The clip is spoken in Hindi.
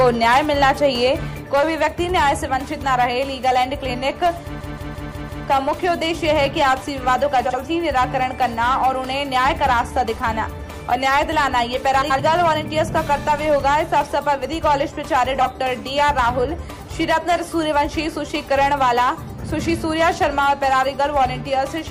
को न्याय मिलना चाहिए कोई भी व्यक्ति न्याय से वंचित न रहे लीगल एंड क्लिनिक का मुख्य उद्देश्य है कि आपसी विवादों का जल्द ही निराकरण करना और उन्हें न्याय का रास्ता दिखाना और न्याय दिलाना ये पैरालीगल वॉलंटियर्स का कर्तव्य होगा इस अवसर पर विधि कॉलेज प्राचार्य doctor D R Rahul Shri Ratan Suryavanshi Sushi वाला सुशी सूर्या शर्मा और पैरालीगल वॉलंटियर्स